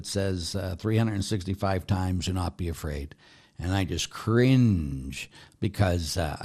says uh, 365 times, do not be afraid. And I just cringe because uh,